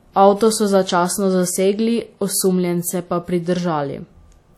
Avto so začasno zasegli, osumljence pa pridržali.